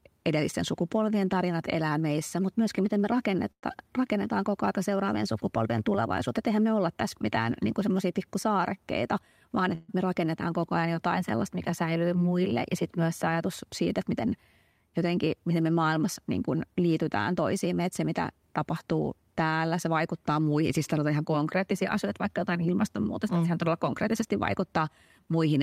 edellisten sukupolvien tarinat elää meissä, mutta myöskin miten me rakenneta, rakennetaan koko ajan seuraavien sukupolvien tulevaisuutta. Eihän me olla tässä mitään niin semmoisia pikkusaarekkeita, vaan että me rakennetaan koko ajan jotain sellaista, mikä säilyy muille. Ja sitten myös se ajatus siitä, että miten jotenkin, miten me maailmassa niin kuin liitytään toisiimme, että se mitä tapahtuu täällä, se vaikuttaa muihin. Siis ihan konkreettisia asioita, vaikka jotain ilmastonmuutosta, mm. sehän todella konkreettisesti vaikuttaa muihin